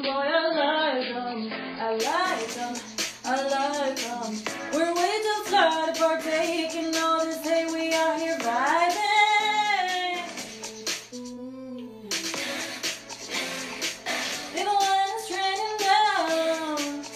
boy, I like them. I like them. I like them. We're